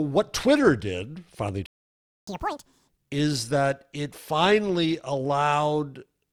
what Twitter did, finally to your point, is that it finally allowed